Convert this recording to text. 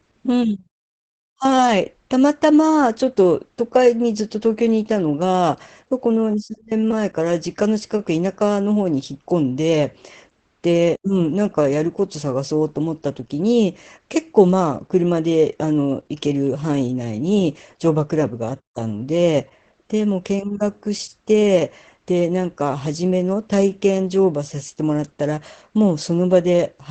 はい。たまたまちょっと都会にずっと東京にいたのが、この2、3年前から実家の近く田舎の方に引っ込んで、うん、なんかやること探そうと思った時に、結構まあ車であの行ける範囲内に乗馬クラブがあったので、でもう見学して、で、なんか初めの体験乗馬させてもらったら、もうその場で